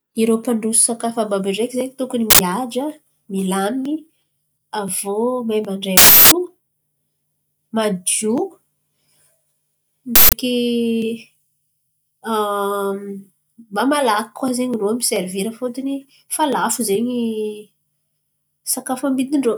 Irô mpandroso sakafo àby àby io ndraiky zen̈y. Tokony mihaja, milamin̈y, aviô mahay mandray olo, madio ndraiky, mbala malaky koa zen̈y rô miserivira fôtiny fa lafo zen̈y sakafo ambidin-drô.